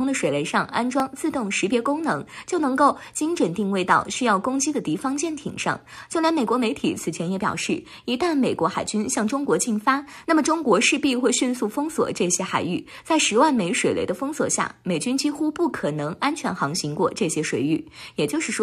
的水雷上安装自动识别功能，就能够精准定位到需要攻击的敌方舰艇上。就连美国媒体此前也表示，一旦美国海军向中国进发，那么中国势必会迅速封锁这些海域。在十万枚水雷的封锁下，美军几乎不可能安全航行过这些水域。也就是